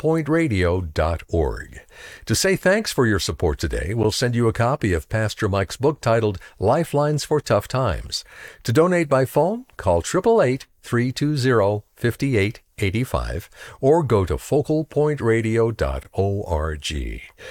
focalpointradio.org. To say thanks for your support today, we'll send you a copy of Pastor Mike's book titled Lifelines for Tough Times. To donate by phone, call 888 320 5885. 85 or go to focalpointradio.org.